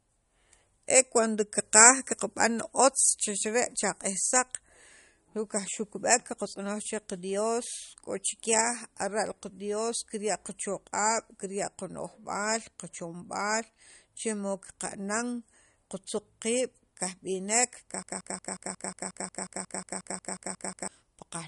e cuando qaqaj qab'an li otz chi chire' chaq'iij saq kajxukb'ek qaqatz'onoj chek qa Dios k'o chikyaaj ara' li qa Dios kirya' qachoq'ab' kirya' qano'jb'aal qachomb'aal che mod qa'nan qatzoq qiib' kajb'inek pi